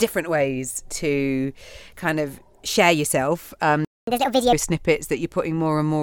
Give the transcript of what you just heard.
different ways to kind of share yourself. Um, there's little video snippets that you're putting more and more